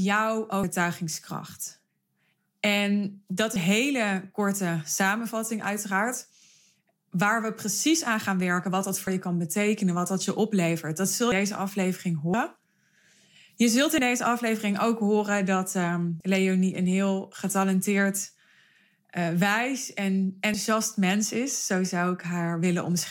jouw overtuigingskracht. En dat hele korte samenvatting, uiteraard. Waar we precies aan gaan werken, wat dat voor je kan betekenen, wat dat je oplevert, dat zul deze aflevering horen. Je zult in deze aflevering ook horen dat ehm, Leonie een heel getalenteerd, eh, wijs en enthousiast mens is. Zo zou ik haar willen